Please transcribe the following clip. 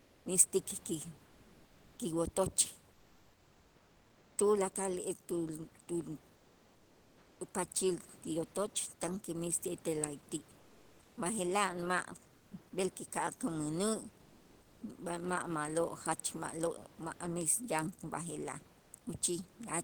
kinmiistik kiwotoch tulakal tul tul pachil ti otoch tan kimiisej ti la'ayti' b'aje'laj ma' b'el kika'aj kumänä' b'a ma' ma'lo' jach ma'lo' ma' miis yan b'aje'laj uchij jach